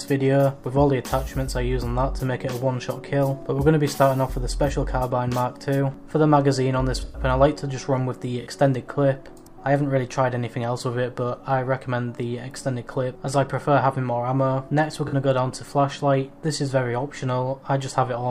video with all the attachments I use on that to make it a one shot kill but we're going to be starting off with the special carbine mark II. For the magazine on this weapon I like to just run with the extended clip I haven't really tried anything else with it, but I recommend the extended clip as I prefer having more ammo. Next we're going to go down to flashlight. This is very optional, I just have it on